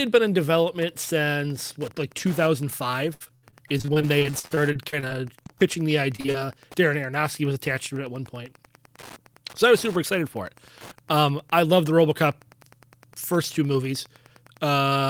had been in development since what like 2005 is when they had started kind of pitching the idea. Darren Aronofsky was attached to it at one point. So I was super excited for it. Um, I love the RoboCop first two movies, uh,